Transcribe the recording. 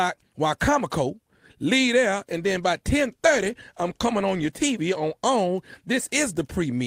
Wicomico leave there, and then by 10.30, I'm coming on your TV on OWN. This is the premiere.